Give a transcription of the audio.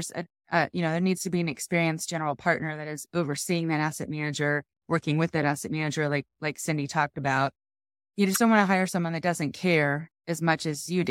a, a, you know, there needs to be an experienced general partner that is overseeing that asset manager, working with that asset manager, like like Cyndee talked about. You just don't want to hire someone that doesn't care as much as you